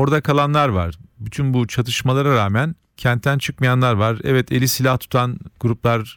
orada kalanlar var. Bütün bu çatışmalara rağmen kentten çıkmayanlar var. Evet eli silah tutan gruplar